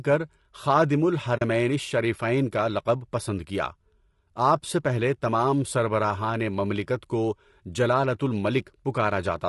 كر خادمُ الحَرَمَيْنِ الشَّرِيْفَيْن" كا لقب پسند کیا۔ آپ سے پہلے تمام سربراہانِ مملكت كو "جلالة الملك" پكارا جاتا